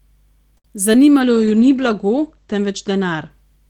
Zanimalo ju ni blago, temveč denar.